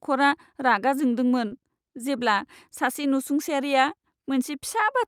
नखरा रागा जोंदोंमोन, जेब्ला सासे नसुंसेयारिआ मोनसे फिसा